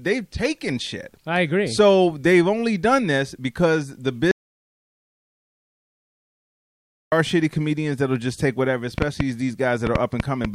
they've taken shit. I agree. So they've only done this because the business are shitty comedians that'll just take whatever, especially these guys that are up and coming.